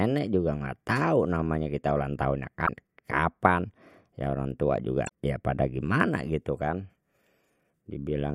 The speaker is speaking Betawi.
nenek juga nggak tahu namanya kita ulang tahunnya kapan kapan ya orang tua juga ya pada gimana gitu kan dibilangnya